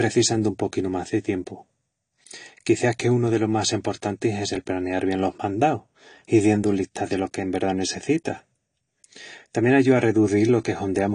precisan dun poquinu más de tiempu. Quiciás que unu delos más emportantis es el praneal bien los mandaus, hiziendu listas delo que en verdá nessecitas... Tamién ayúa a reduzil lo que hondeamus